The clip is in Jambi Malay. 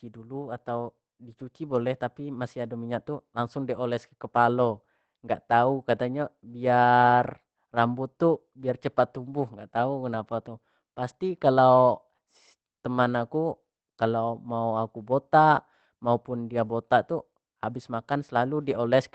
dulu atau dicuci boleh tapi masih ada minyak tuh langsung dioles ke palu nggak tahu katanya biar rambut tuh biar cepat tumbuh enggak tahu kenapa tuh pasti kalau teman aku kalau mau aku botak maupun dia botak tuh habis makan selalu dioles